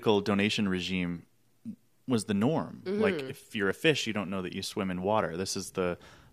donation regime was the norm. Mm-hmm. Like if you're a fish, you don't know that you swim in water. This is the